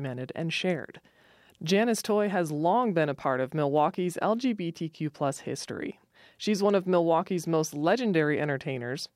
documented and shared. Janice Toy has long been a part of Milwaukee's LGBTQ history. She's one of Milwaukee's most legendary entertainers